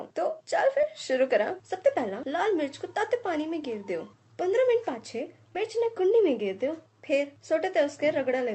तो चल फिर शुरू करा सबसे पहला लाल मिर्च को ताते पानी में गिर दो पंद्रह मिनट पाछे मिर्च ने कुंडी में गिर दो फिर सोटे ते उसके रगड़ा